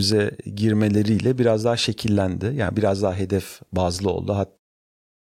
girmeleriyle biraz daha şekillendi. Yani biraz daha hedef bazlı oldu. Hatta işte